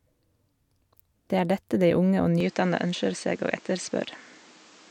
Det er dette dei unge og nyutdanna ønskjer seg og etterspør.